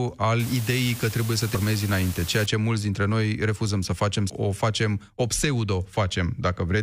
al ideii că trebuie să te informezi înainte, ceea ce mulți dintre noi refuzăm să facem o facem, o pseudo facem, dacă vreți,